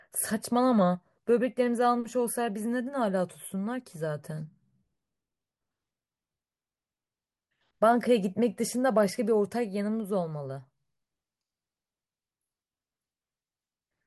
Saçmalama. Böbreklerimizi almış olsalar bizi neden hala tutsunlar ki zaten? Bankaya gitmek dışında başka bir ortak yanımız olmalı.